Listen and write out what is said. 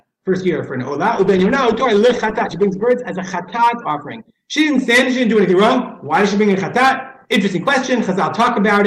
first year for an ola. Uben yonah odor lechatat. She brings birds as a chatat offering. She didn't sin. She didn't do anything wrong. Why did she bring a chatat? Interesting question. Chazal talk about